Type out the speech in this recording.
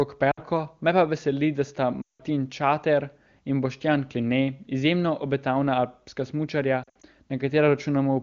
Rok Perko, me pa veseli, da sta Martin Čater in Boštjan Kline izjemno obetavna alpska smučarja, na katera računamo v